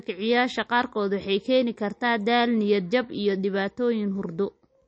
kiciyeyaasha qaarkood waxay keeni kartaa daal, niyad-jab, iyo dhibaatooyin hurdo.